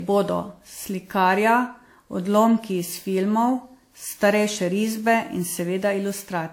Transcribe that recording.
bodo slikarija, odlomki iz filmov, starejše risbe in seveda ilustracije.